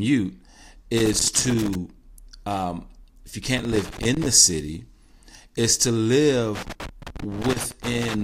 commute is to, um, if you can't live in the city, is to live within